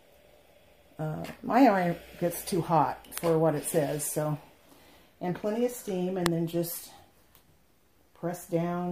Uh, my iron gets too hot for what it says, so. And plenty of steam, and then just press down